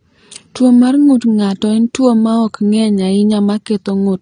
Tuwo mar ng’ut ng’ato en tuwo ma ok ng’eny ahinya ma ketho ng’ut